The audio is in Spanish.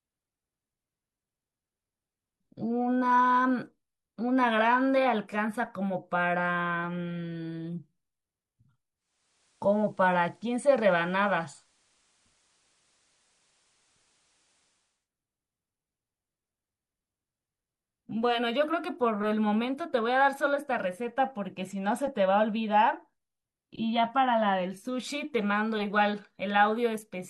Una, una grande alcanza como para, mm, como para 15 rebanadas. Bueno, yo creo que por el momento te voy a dar solo esta receta porque si no se te va a olvidar. Y ya para la del sushi te mando igual el audio